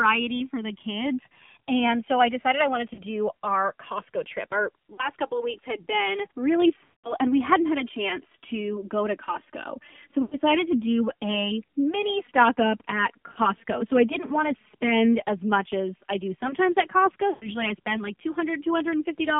variety for the kids. And so I decided I wanted to do our Costco trip. Our last couple of weeks had been really full and we hadn't had a chance to go to Costco. So decided to do a mini stock up at Costco. So I didn't want to spend as much as I do sometimes at Costco. Usually I spend like $200, $250,